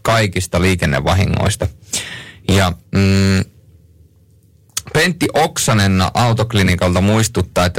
kaikista liikennevahingoista. Ja mm, Pentti Oksanen autoklinikalta muistuttaa, että